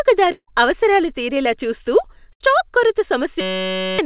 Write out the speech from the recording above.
వినియోగదారుల అవసరాలు తీరేలా చూస్తూ, స్టాక్ కొరత సమస్యను వెంటనే